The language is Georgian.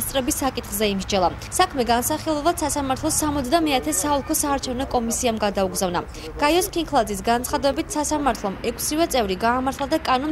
დასწრების საკითხზე იმსჯელა. საქმე განსახილველად სასამართლოს 70-ე საალკო საარჩევნო კომისიამ გადაუგზავნა. გაიოს ქინკლაძის განცხადებით, სასამართლომ 6-ვე წევრი გაამართლა და